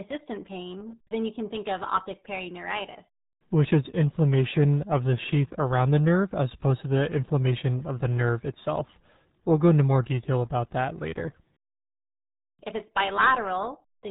persistent pain, then you can think of optic perineuritis, which is inflammation of the sheath around the nerve as opposed to the inflammation of the nerve itself. We'll go into more detail about that later. If it's bilateral, then